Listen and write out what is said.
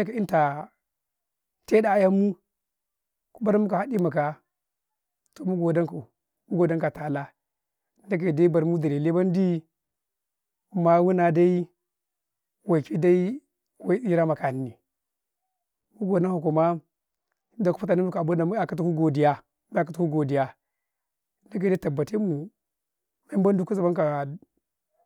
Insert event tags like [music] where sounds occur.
ka'entaa, te ɗau ayemmu, mu barammu ha ɗi makaa toh, mu godan kau, mugodan kau wa talaa dagye dai barmu direle wan ɗii ma wuna dai, wake day, waii tsira ma kanni, mugodanka kumaa, dakkuka, fata nemu ka'abunnan mu'ya katuku godiya, mu'yakatuku godiya dagye dai tabbati mune, men mendi ku zabanka [hesitation]